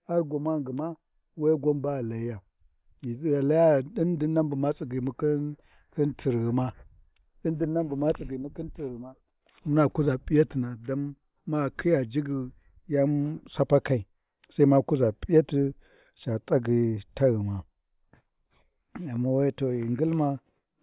har gwani gma weba ghi layiya ghi laya ɗin dinnan bu ma tsigyimu khin tirghima ɗin dinnan ɓuma tsigyimu khin tirghima. Muna kuʒa P’iyatina don ma khiya jigyi yan Sapakai, Sai ma kuʒa P’iyati ca tsagyi taghima, ghama we ghi ngilma